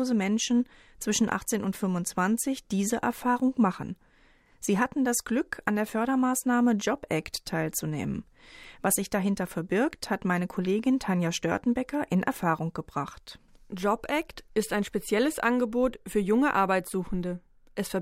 Menschen zwischen 18 und 25 diese Erfahrung machen – Sie hatten das Glück, an der Fördermaßnahme Job Act teilzunehmen. Was sich dahinter verbirgt, hat meine Kollegin Tanja Störtenbecker in Erfahrung gebracht. Job Act ist ein spezielles Angebot für junge Arbeitssuchende. Es